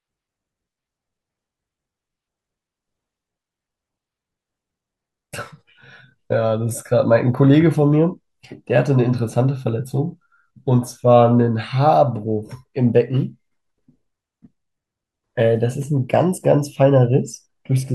Ja, das ist gerade mein ein Kollege von mir, der hatte eine interessante Verletzung. Und zwar einen Haarbruch im Becken. Äh, das ist ein ganz, ganz feiner Riss durchs